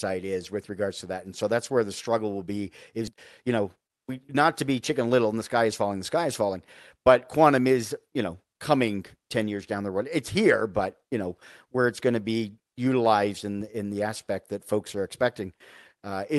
is with regards to that. And so that's where the struggle will be is you know, we not to be chicken little and the sky is falling, the sky is falling, but quantum is, you know, coming 10 years down the road. It's here, but you know, where it's going to be utilized in in the aspect that folks are expecting uh,